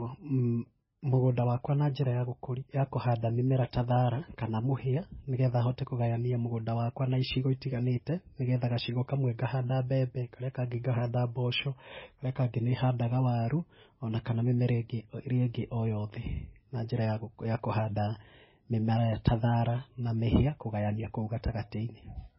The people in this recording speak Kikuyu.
mũgũnda wakwa na njĩra ya gũkũri ya kũhanda mĩmera ta thaara kana mũhĩa, nĩgetha hote kũgayania mũgũnda wakwa na icigo itiganĩte, nĩgetha gacigo kamwe ngahanda mbembe, karĩa kangĩ ngahanda mboco, karĩa kangĩ nĩ handaga waru ona kana mĩmera ingĩ ĩrĩa ĩngĩ o yothe, na njĩra ya kũhanda mĩmera ta thaara na mĩhĩa kũgayania kũu gatagatĩ-inĩ.